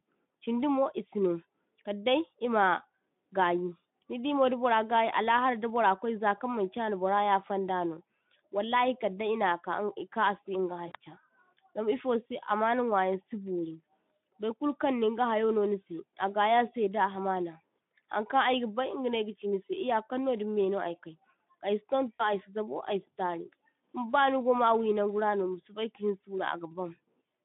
chindimo isino kaddai ima gayi, nidimo dabora gayi alahara dabora kwai zakaŋ maŋchi aŋa bora yafaŋdaŋo, wallahi kadde inaka ase inga hari, zam ifose amaŋa nwayaŋ sibori, baikulkan ninga hayono nise agayase da amaŋa, haŋkaŋ aigabai inga naigachi nise, iyakaŋ nodin me aikai, aisi tuntun aisi zabu aisi tari kum banigoma wiya naŋgurano masobai ka hinsuru agabaŋ.